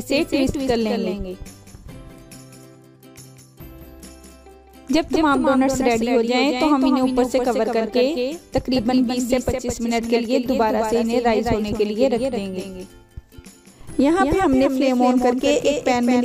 से इसे ट्विस्ट कर लेंगे जब तमाम डोनट्स रेडी हो जाएं तो हम इन्हें ऊपर से कवर करके तकरीबन 20 से 25 मिनट के लिए दोबारा से इन्हें राइज होने के लिए रख देंगे यहाँ पे हमने फ्लेम ऑन करके एक पैन